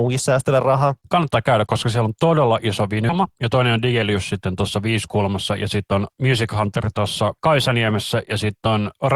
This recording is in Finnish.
muuhunkin säästellä rahaa. Kannattaa käydä, koska siellä on todella iso vinyylikokoelma. Ja toinen on Digelius sitten tuossa viiskulmassa ja sitten on Music Hunter tuossa Kaisaniemessä ja sitten on